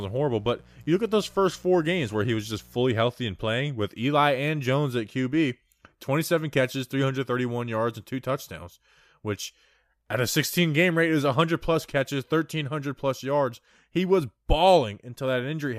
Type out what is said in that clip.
wasn't horrible, but you look at those first four games where he was just fully healthy and playing with Eli and Jones at QB, 27 catches, 331 yards and two touchdowns, which at a 16 game rate is 100 plus catches, 1300 plus yards. He was balling until that injury